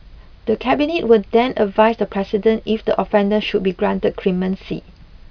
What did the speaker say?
the cabinet will then advise the president if the offender should be granted clemency